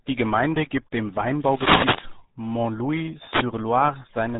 Die Gemeinde gibt dem Weinbaugebiet Montlouis-sur-Loire seinen